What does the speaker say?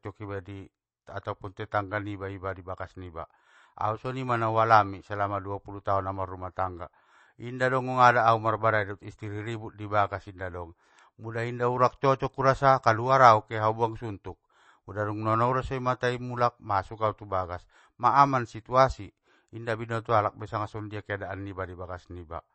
iba di atopun tetangga niba iba i bagas niba, au songonima naualami selama duapulu taon au namarumah tangga, inda dong ngungada au marbadai dot istiri ribut i bagas inda dong, mula inda urang cocok urasa, kaluar au! Ke au buang suntuk, mula dungnono urasa mata i mulak, masuk au tu bagas, ma aman situasi, inda binoto alak be sanga songondia keadaan niba ibagas niba,